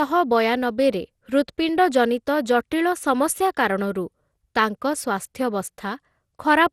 ବୟାନବେରେ ହୃତ୍‌ପିଣ୍ଡଜନିତ ଜଟିଳ ସମସ୍ୟା କାରଣରୁ ତାଙ୍କ ସ୍ୱାସ୍ଥ୍ୟବସ୍ଥା ଖରାପ